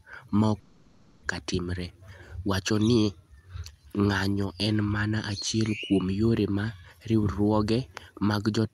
moko nyaka timre, wacho ni ng'anyo en mana achiel kuom yore ma riwruoge mag